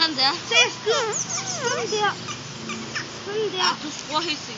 Sådan der. Se, sådan der. Sådan der. Ja, du skruer helt sikkert.